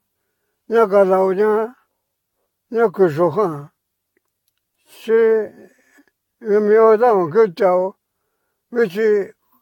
ña kadao ña kuxio jan chi ni mio ta ngu kutuao, vichí